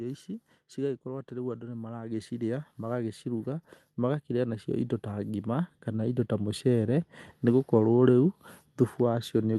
cigakorwo andũ reũ nĩmaracĩria, magacĩruga makarĩa nacĩo ĩndo ta ngima kana ĩndo ta mũceere nĩgukorwo reũ thũbu wacĩo